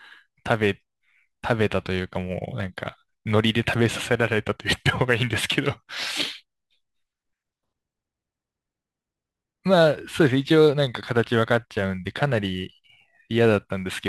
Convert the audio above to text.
食べ、食べたというかもう、なんか、海苔で食べさせられたと言った方がいいんですけど、まあ、そうですね。一応なんか形分かっちゃうんで、かなり嫌だったんですけ